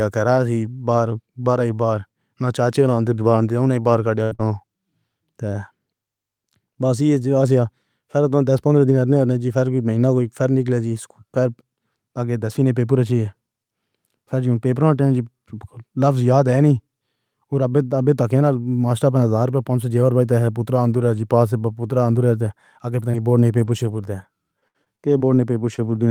باہر بار بار۔ بار بار کڑا ہوتا۔ ہے بس یہی وجہ ہے۔ پھر دس پندرا دن ہو گئے پھر بھی مہینہ ہوئی۔ پھر نکلے جی پھر آگے دسویں کے پیپر ہے جی پر پیپر کے وقت جی لفظ یاد ہے نہیں۔ اور ابے ابے تاکہ نا ماسٹر پندرہ ہزار روپیہ پانچ سو روپیہ پُتر اندر آ جی پاس پُتر اندر آ جی آ کے بورڈ نے پیپر پڑھ۔ کے بورڈ نے پیپر پڑھ